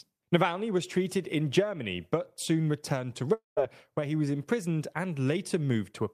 Navalny was treated in Germany, but soon returned to Russia, where he was imprisoned and later moved to a